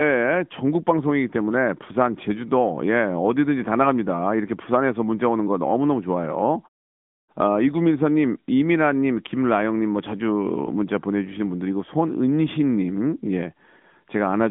외에 전국 방송이기 때문에 부산, 제주도, 예, 어디든지 다 나갑니다. 이렇게 부산에서 문자 오는 거 너무너무 좋아요. 아, 이구민서님, 이민아님, 김라영님 뭐 자주 문자 보내주신 분들이고, 손은신님, 예. 제가